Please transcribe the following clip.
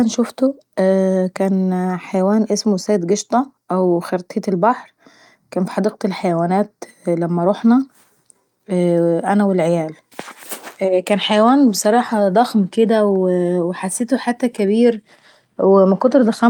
شوفته اييه كان حيوان اسمه سيد قشطة او خرتيت البحر، كان في حديقة الحيوانات لما رحنا انا والعيال. كان حيوان بصراحة ضخم كده وحسيته حتى كبير ومن كتر ضخامته